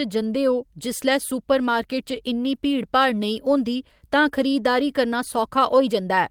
जंदे ओ जिसलै सुपरमार्केट च इन्नी भीड़ भाड़ नेईं होंदी तां खरीदारी करना सौखा होई जंदा